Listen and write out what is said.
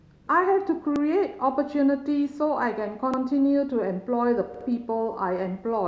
I have to create opportunity so I can continue to employ the people I employ